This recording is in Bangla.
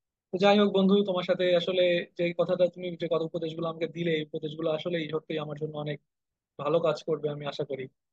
তো যাই হোক বন্ধু তোমার সাথে আসলে যে কথাটা তুমি যে কথা উপদেশগুলো আমাকে দিলে এই উপদেশগুলো আসলে সত্যি আমার জন্য অনেক ভালো কাজ করবে আমি আশা করি